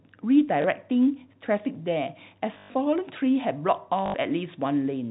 redirecting traffic there as the fallen tree had blocked off at least one lane